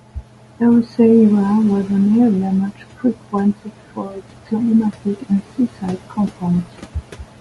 Ericeira was an area much frequented for its climatic and seaside comforts.